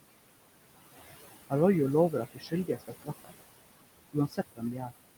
Arroyo lover at de skyldige skal straffes, uansett hvem de er.